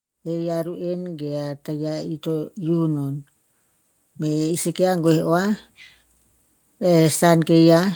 He yiah a ru'en ge a tayiah i to iu non. Bi seke agoeh oah, e hesan ke yiah,